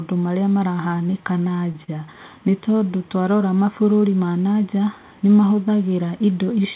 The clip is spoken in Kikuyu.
marĩa marahanĩka na nja nĩtondũ twarora mabũrũri ma na nja, nĩmahũthagĩra indĩ ici